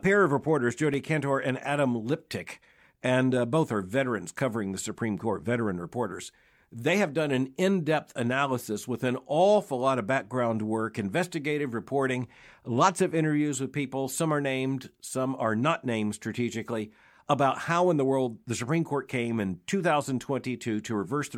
pair of reporters, Jodi Kantor and Adam Liptak, and uh, both are veterans covering the Supreme Court, veteran reporters. They have done an in depth analysis with an awful lot of background work, investigative reporting, lots of interviews with people. Some are named, some are not named strategically, about how in the world the Supreme Court came in 2022 to reverse the